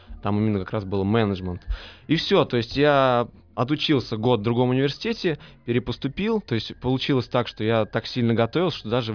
там именно как раз был менеджмент. И все, то есть я отучился год в другом университете, перепоступил, то есть получилось так, что я так сильно готовился, что даже